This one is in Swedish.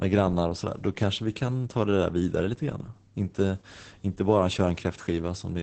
med grannar och sådär, då kanske vi kan ta det där vidare lite grann. Inte, inte bara köra en kräftskiva som det